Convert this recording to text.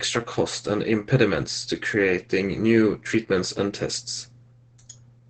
extra costs and impediments to creating new treatments and tests.